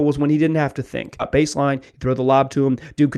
was when he didn't have to think. cut baseline, throw the lob to him. Dude could